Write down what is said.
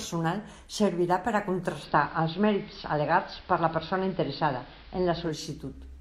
personal servirà per a contrastar els mèrits al·legats per la persona interessada, en la sol·licitud.